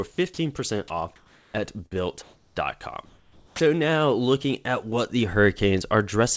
15% off at built.com. So now looking at what the Hurricanes are dressing